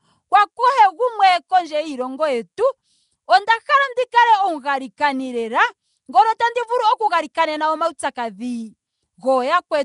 gwa kehe gumwe kondje yiilongo. yetu. nda hala ndi kale omugalikani lela. ngono tandi vulu oku galikanena omaupyakadhi gooyakwetu